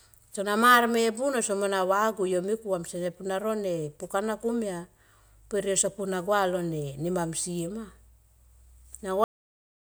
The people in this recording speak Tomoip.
Sona mar me bu na sona va go yo me kuam sene pu na rone pukana komia per yo sopu na gua lo ne mam sie ma na nagua